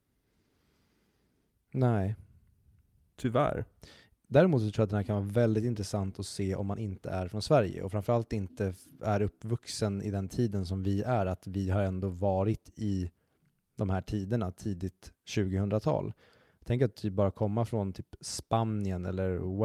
Nej. Tyvärr. Däremot så tror jag att den här kan vara väldigt intressant att se om man inte är från Sverige och framförallt inte är uppvuxen i den tiden som vi är, att vi har ändå varit i de här tiderna, tidigt 2000-tal. Tänk att typ bara komma från typ Spanien eller